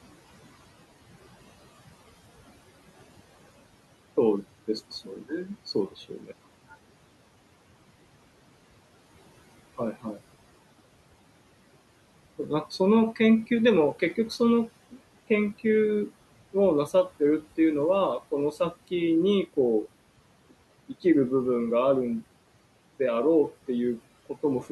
そうですよね。そうでしょうね。はいはい。なんかその研究でも結局その研究をなさってるっていうのはこの先にこう生きる部分があるんであろうっていうことも踏